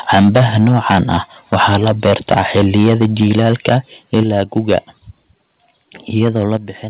cambaha noocan ah waxaa la beertaa xilliyada jiilaalka ilaa guga, iyadoo la